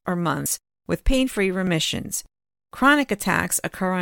or months with pain free remissions. Chronic attacks occur